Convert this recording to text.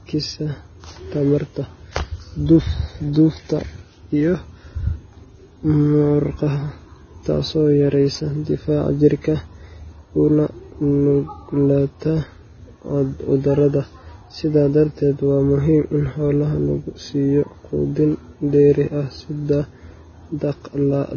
kaydkiisa tamarta dufta iyo murqaha, taasoo yareysa difaaca jirka, una nuglaanta cudurrada. Sidaa darteed, waa muhiim in xoolaha lagu siiyo quudin dheeri ah sida daaq